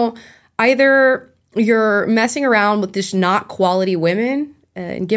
either you're messing around with just not quality women and